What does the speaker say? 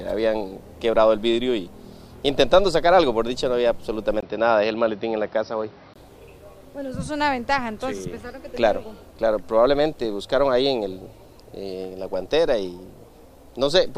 habían quebrado el vidrio y intentando sacar algo, por dicha no había absolutamente nada, dejé el maletín en la casa hoy. Bueno, eso es una ventaja, entonces pensaron que Claro, claro, probablemente buscaron ahí en, en la guantera y no sé, puede